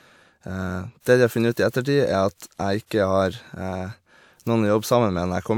Det de har funnet ut i ettertid, er at jeg ikke har noen å jobbe sammen med når jeg